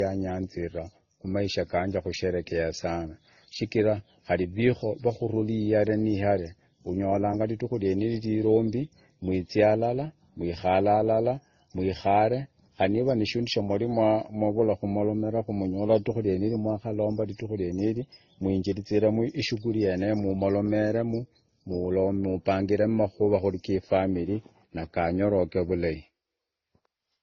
vyanyanzira mumahishi gange kusherekecha sana chigara kari aviko vakutuli ihare ni ihare unyora iridiku vyeniye vivombi mwizi alala mwikale alala mwikare kari niwa nikindu chamwavula komoromerako mnyo mwakaromba iriduku vyeniri mwingingirizimu ishughuli yeneye mumolomemu mubangeremu amakuvaa giramili manganyoroke. lidiku ryeniri uranyora mkaviku mpaka nizingoko mgoli ni vindu kure nivyabati, miguri imichele muguri izisoda mranyanya iridiku lyeniye msherejesha harara sasa niridiku rinde ryamahana sana, ryanyanzira mumalishagange kusherekcha sana, chigara kari aviko vakutuli ihare ni ihare ni ihare unyora iridiku ryeniye vivombi mwizi alala, mwikare elala, mwikare kari niwa nikindu chamwavula komeromeraku mnyola mwakaremba iriduku ryeniri mwinginzimu ishughuli yeneyo mumolomemi, mubangeremu amakuva gifamili manganyorake vulahi.